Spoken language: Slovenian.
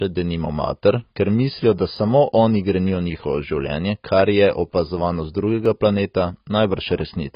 denimo mater, ker mislijo, da samo oni grenijo njihovo življenje, kar je, opazovano z drugega planeta, najbrž resnica.